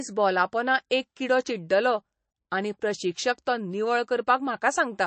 बॉलापोंदा एक किडो चिड्डलो आनी प्रशिक्षक तो निवळ करपाक म्हाका सांगता.